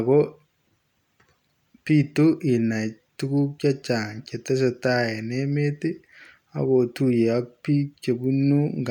ago bituu inai tuguuk chechaang che tesetai en emet ii ago otuye ak biik chebunuu